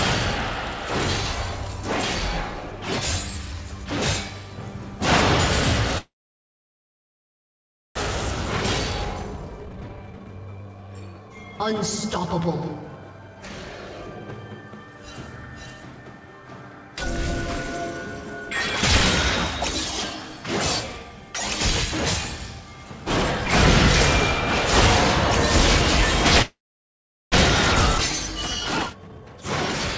Unstoppable.